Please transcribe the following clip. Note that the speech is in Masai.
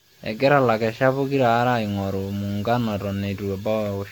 Egira lakeshak pokita aare aingoru muungano eton eitu ebau ewoshoto